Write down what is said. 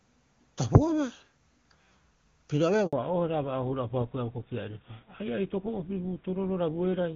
ta puabaa. Piro abeea a oohurabaa bokoki'iripa, ai atoko'opi urotuuoro ro Rabuerai